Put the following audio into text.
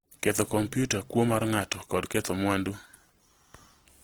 ketho kompiuta, kuo mar ng'ato kod ketho mwandu"